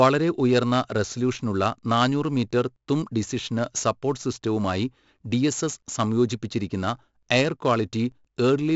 വളരെ ഉയർന്ന റെസല്യൂഷനുള്ള നാനൂറ് മീറ്റർ തും ഡിസിഷന് സപ്പോര്ട്ട് സിസ്റ്റവുമായി ഡിഎസ്എസ് സംയോജിപ്പിച്ചിരിക്കുന്ന എയർ ക്വാളിറ്റി ഏർലി